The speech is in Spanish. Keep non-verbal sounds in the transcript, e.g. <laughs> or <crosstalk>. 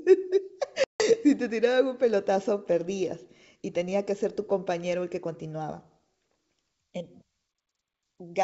<laughs> si te tiraban un pelotazo, perdías y tenía que ser tu compañero el que continuaba. En-